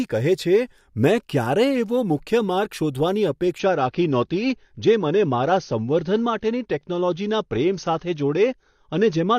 કહે છે, મેં ક્યારેય એવો મુખ્ય માર્ગ શોધવાની અપેક્ષા રાખી ન હતી જે મને મારા સંવર્ધન માટેની ટેકનોલોજીના પ્રેમ સાથે જોડે અને જેમાં